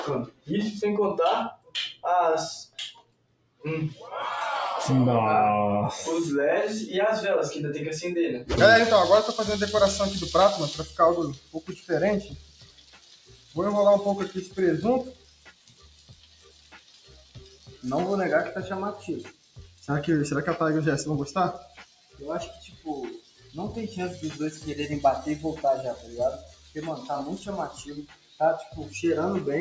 ficando. Isso sem contar as Hum. Nossa. Os LEDs e as velas que ainda tem que acender, né? Galera, então, agora eu tô fazendo a decoração aqui do prato, mano, pra ficar algo um pouco diferente. Vou enrolar um pouco aqui esse presunto. Não vou negar que tá chamativo. Será que, será que a Tiger e o Jess vão gostar? Eu acho que, tipo, não tem chance dos dois quererem bater e voltar já, tá ligado? Porque, mano, tá muito chamativo. Tá, tipo, cheirando bem.